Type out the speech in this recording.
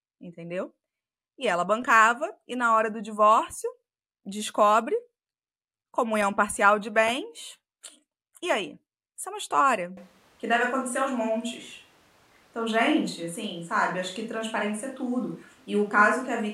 Entendeu? E ela bancava, e na hora do divórcio, descobre comunhão é parcial de bens. E aí? Isso é uma história que deve acontecer aos montes. Então, gente, assim, sabe, acho que transparência é tudo. E o caso que a Vic